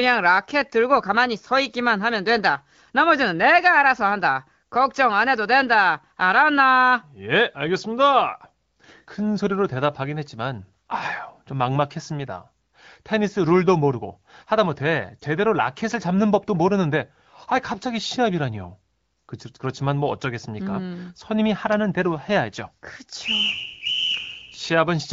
그냥 라켓 들고 가만히 서 있기만 하면 된다. 나머지는 내가 알아서 한다. 걱정 안 해도 된다. 알았나? 예, 알겠습니다. 큰 소리로 대답하긴 했지만 아휴, 좀 막막했습니다. 테니스 룰도 모르고 하다못해 제대로 라켓을 잡는 법도 모르는데 아 갑자기 시합이라니요. 그, 그렇지만 뭐 어쩌겠습니까? 음. 선임이 하라는 대로 해야죠. 그렇죠. 시합은